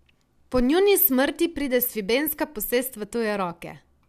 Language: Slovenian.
Po njuni smrti pride svibenska posest v tuje roke.